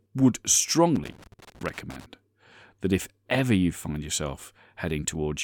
would strongly recommend that if ever you find yourself heading towards